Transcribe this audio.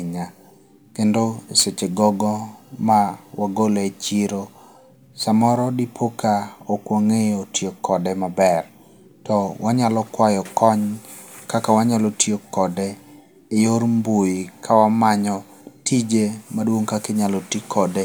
ahinya. Kendo e seche gogo ma wagole e chiro, samoro dipoka ok wang'eyo tiyo kode maber. To wanyalo kwayo kony kaka wanyalo tiyo kode e yor mbui ka wamanyo tije maduong' kaka inyalo ti kode